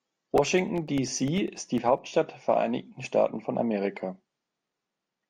Washington, D.C. ist die Hauptstadt der Vereinigten Staaten von Amerika.